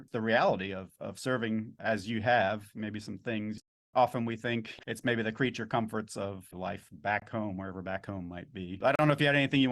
the reality of, of serving as you have, maybe some things often we think it's maybe the creature comforts of life back home, wherever back home might be. I don't know if you had anything you